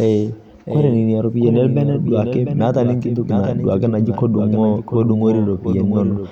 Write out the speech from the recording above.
koree ejing'ita iropiani olbene duo ake naaji kedung'ori